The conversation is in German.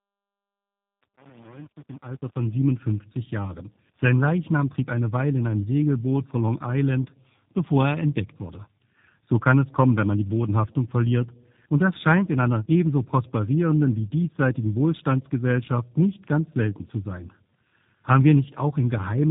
starb 1891 im Alter von 57 Jahren. Sein Leichnam trieb eine Weile in einem Segelboot vor Long Island, bevor er entdeckt wurde. So kann es kommen, wenn man die Bodenhaftung verliert und das scheint in einer ebenso prosperierenden wie diesseitigen Wohlstandsgesellschaft nicht ganz selten zu sein. Haben wir nicht auch im geheimen